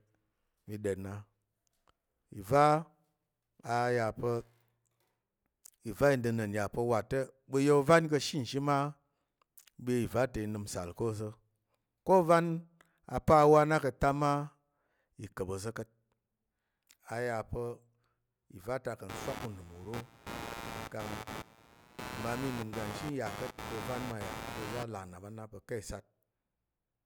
mí ɗat na. Ìva a ya pa̱, ìva inəna̱n ya wat te ɓu ya ovan ka̱she nzhi ma ɓu ya ìva ta i nəm nsal ko oza̱. Ko ovan a nəm nsal ka̱ na ma i ka̱p oza̱ ka̱t. A yà pa̱ ìva ta ka̱ nswak unəm uro kang mmami unəm uga nzhi n yà ka̱t ko ovan ma yà ka̱ oza̱ i là nnap a na pa̱ kai sat.